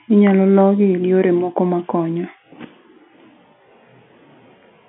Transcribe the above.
inyalo lo gi yore moko makonyo.